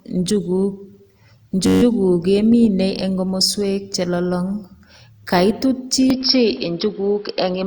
njuguk. Njuguk kemine eng komoswek che lolong. Kaitut chichi tuguk eng